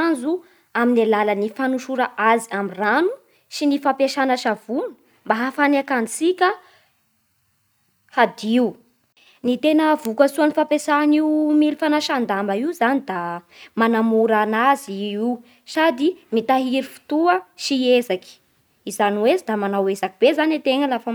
akanjo amin'gny alalan'gny fanosora azy amin'ny rano sy gny fampiasana savony mba ahafahan'ny akanjotsika hadio. Ny tena vokatsoa angn'io mily fagnasan-damba io zan da manamora anazy io sady mitahiry fotoa sy ezaky. izany oe tsy da manao ezaky be zany antegna lafa